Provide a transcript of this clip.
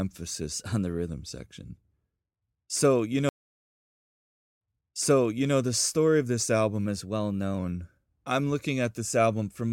emphasis on the rhythm section. So, you know, the story of this album is well known. I'm looking at this album from